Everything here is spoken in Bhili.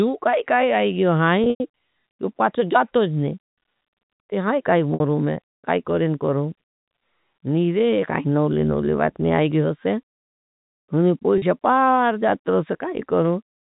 जो काई-काई आई गियों हैं, यो पाँछो जातोज नहीं। तेहाँ काई मोरूं मैं, काई करें करूं। निरे काई नौली-नौली बात नहीं आई गियों होसे, हुणी पोईश पार जात रोसे, काई करूं।